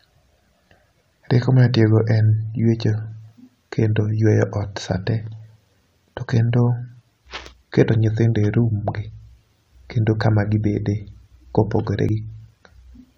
Rieko manyatiyogo en ywecho kendo yweyo ot sa tee. To kendo keto nyithindo e rum gi, kendo kama gibede kopogore gi